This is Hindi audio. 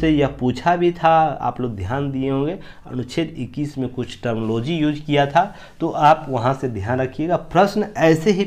से यह पूछा भी था आप लोग ध्यान दिए होंगे अनुच्छेद 21 में कुछ टर्मोलॉजी यूज किया था तो आप वहाँ से ध्यान रखिएगा प्रश्न ऐसे ही